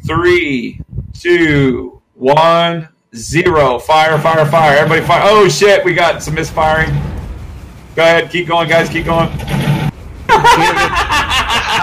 three two one zero fire fire fire everybody fire oh shit we got some misfiring go ahead keep going guys keep going how